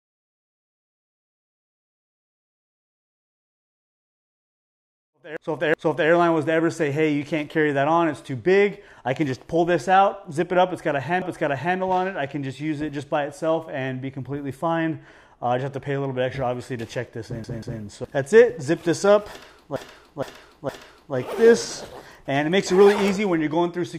below that I carry along with this case that I'm gonna show you guys here in a second for my drone. So if the airline was to ever say, hey, you can't carry that on, it's too big, I can just pull this out, zip it up, it's got a handle on it, I can just use it just by itself and be completely fine. Uh, I just have to pay a little bit extra, obviously, to check this in. So that's it, zip this up like this, and it makes it really easy when you're going through